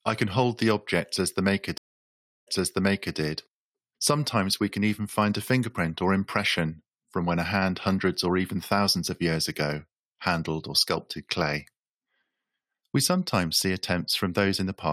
I can hold the objects as the maker did. Sometimes we can even find a fingerprint or impression from when a hand hundreds or even thousands of years ago handled or sculpted clay. We sometimes see attempts from those in the